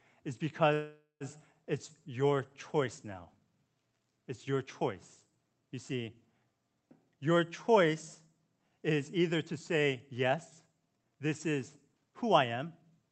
is because it's your choice now. It's your choice. You see, your choice is either to say, yes, this is who I am,